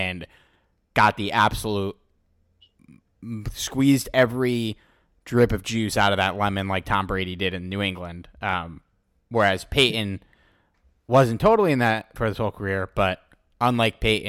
and got the absolute squeezed every drip of juice out of that lemon like Tom Brady did in New England. Um, whereas Peyton wasn't totally in that for his whole career, but unlike Peyton,